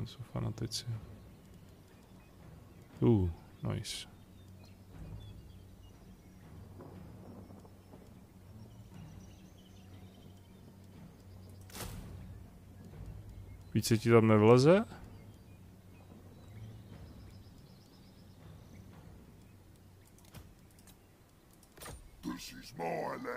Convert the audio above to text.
jsou fanatici. Uh, nice. Více ti tam nevleze?